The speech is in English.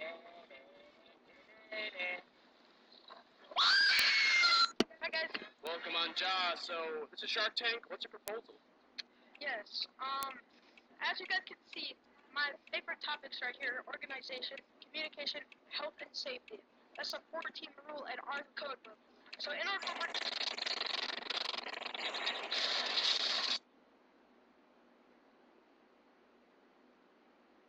Uh, so it's a Shark Tank. What's your proposal? Yes. Um, as you guys can see, my favorite topics right here: organization, communication, health, and safety. That's the four-team rule and our code book. So in our